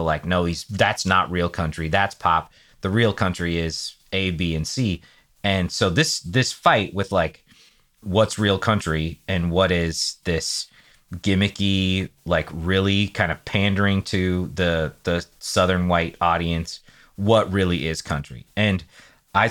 like no he's that's not real country that's pop the real country is a b and c and so this this fight with like what's real country and what is this gimmicky, like really kind of pandering to the the southern white audience what really is country. And I